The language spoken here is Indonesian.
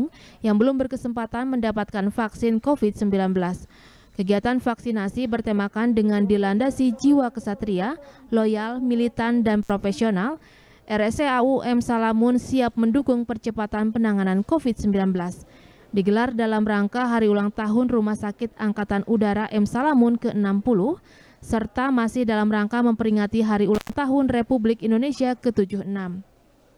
yang belum berkesempatan mendapatkan vaksin COVID-19. Kegiatan vaksinasi bertemakan dengan dilandasi jiwa kesatria, loyal, militan, dan profesional. RSCAU e M. Salamun siap mendukung percepatan penanganan COVID-19 digelar dalam rangka hari ulang tahun Rumah Sakit Angkatan Udara M. Salamun ke-60 serta masih dalam rangka memperingati Hari Tahun Republik Indonesia ke-76.